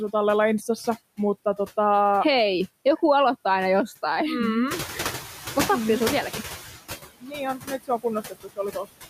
tallella Instassa, mutta tota... Hei, joku aloittaa aina jostain. Mm-hmm. mutta tappio niin. on vieläkin. Niin on, nyt se on kunnostettu, se oli tuossa